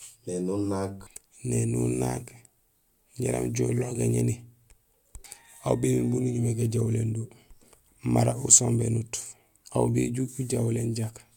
néni unaak jaraam ujool uhoméni, aw mémi bu nuñumé gajahuléén do marok usombénut; aw béju ujahuléén jak.